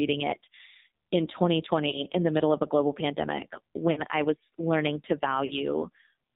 reading it in 2020 in the middle of a global pandemic when I was learning to value